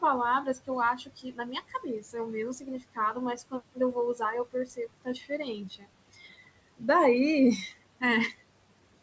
palavras que eu acho que na minha cabeça é o mesmo significado, mas quando eu vou usar eu percebo que tá diferente. Daí